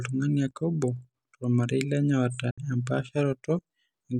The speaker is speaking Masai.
oltung'ani ake obo tolmarei lenye oata empaasharoto